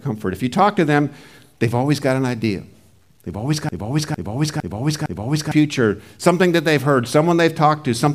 comfort. If you talk to them, They've always got an idea, they've always got future, something that they've heard, someone they've talked to, something